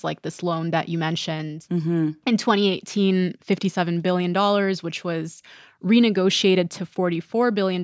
like this loan that you mentioned. Mm-hmm. In 2018, $57 billion, which was renegotiated to $44 billion in